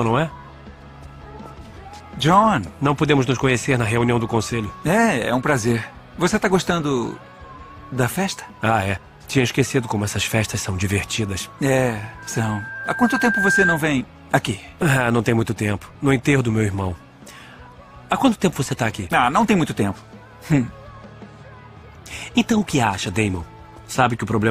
não é? John. Não podemos nos conhecer na reunião do conselho. É, é um prazer. Você está gostando da festa? Ah, é. Tinha esquecido como essas festas são divertidas. É, são. Há quanto tempo você não vem aqui? Ah, não tem muito tempo. No enterro do meu irmão. Há quanto tempo você está aqui? Ah, não tem muito tempo. Hum. Então o que acha, Damon? Sabe que o problema